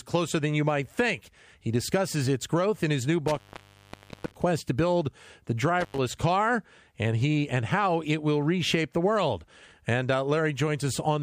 closer than you might think. He discusses its growth growth in his new book, Quest to Build the Driverless Car, and he and how it will reshape the world. And uh, Larry joins us on